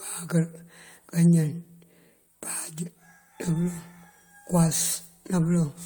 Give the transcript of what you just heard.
kёbáakёr, kañan, páaj ná pёloŋ, kёwas ná pёloŋ,